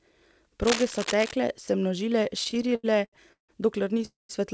Proge so tekle, se množile, širile, dokler ni